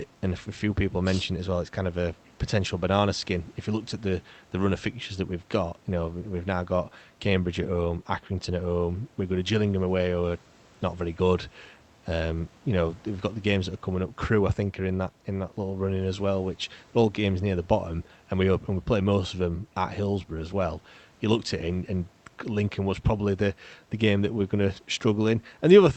and a few people mentioned it as well. It's kind of a potential banana skin. If you looked at the the run of fixtures that we've got, you know we've now got Cambridge at home, Accrington at home. We've got a Gillingham away, who are not very good. Um, you know we've got the games that are coming up. Crewe, I think, are in that in that little running as well, which all games near the bottom, and we and we play most of them at Hillsborough as well. You looked at it, and, and Lincoln was probably the, the game that we're going to struggle in. And the other